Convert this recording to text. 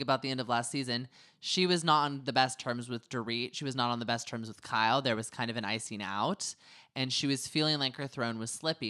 about the end of last season, she was not on the best terms with Dorit. She was not on the best terms with Kyle. There was kind of an icing out. And she was feeling like her throne was slipping,